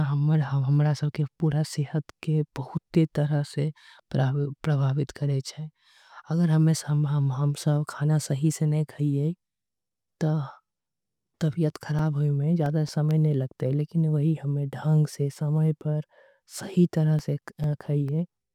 हमरा सेहत के बहुत तरीका से प्रभावित करे छे। अगर हम खाना नई खाई त एकर हमरा तबियत में असर। होई छे खाना म जादा समय नही लगते पर अगर सही। समय पर सही तरह से खाईहे